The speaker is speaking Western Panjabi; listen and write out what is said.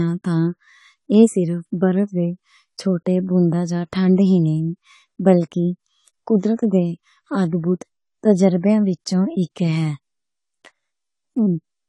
آں تاں، ایہ صرف برف دے چھوٹے بوند آں جا ٹھنڈ ہی نہیں، بلکہ قدرت دے عجوبہ تجربیاں وچوں اک ہے۔